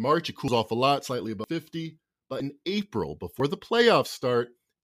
March, it cools off a lot, slightly above 50. But in April, before the playoffs start,